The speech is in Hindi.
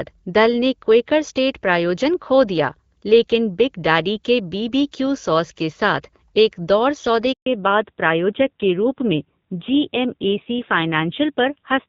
दल ने क्वेकर स्टेट प्रायोजन खो दिया लेकिन बिग डैडी के बी बी क्यू सॉस के साथ एक दौड़ सौदे के बाद प्रायोजक के रूप में G M A C Financial पर